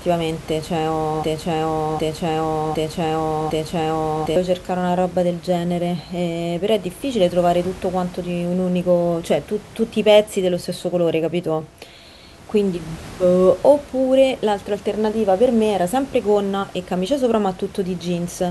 effettivamente, cioè ho... volevo cercare una roba del genere, eh, però è difficile trovare tutto quanto di un unico, cioè tu- tutti i pezzi dello stesso colore, capito? Quindi, boh. Oppure l'altra alternativa per me era sempre gonna e camicia sopra, ma tutto di jeans.